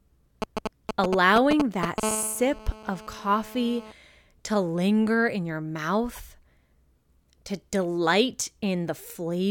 allowing that sip of coffee to linger in your mouth, to delight in the flavor